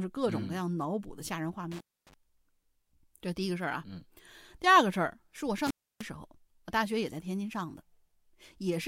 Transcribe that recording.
是各种各样脑补的吓人画这第一个事儿啊。第二个事儿是我上时候，大学也在天津上的，也是